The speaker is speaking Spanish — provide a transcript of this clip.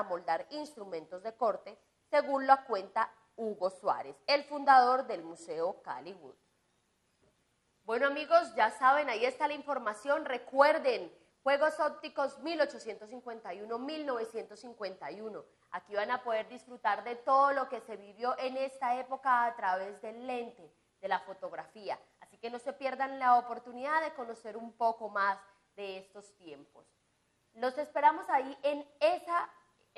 amoldar instrumentos de corte, según lo cuenta Hugo Suárez, el fundador del Museo Caliwood. Bueno amigos, ya saben, ahí está la información. Recuerden, Juegos ópticos 1851-1951. Aquí van a poder disfrutar de todo lo que se vivió en esta época a través del lente, de la fotografía. Así que no se pierdan la oportunidad de conocer un poco más de estos tiempos. Los esperamos ahí en esa